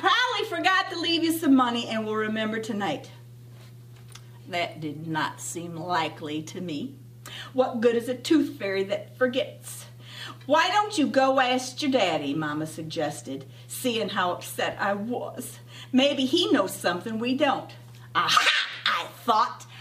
forgot to leave you some money and will remember tonight. That did not seem likely to me. What good is a tooth fairy that forgets? Why don't you go ask your daddy, Mama suggested, seeing how upset I was. Maybe he knows something we don't. Aha, I thought.